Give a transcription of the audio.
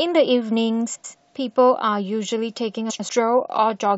in the evenings people are usually taking a stroll or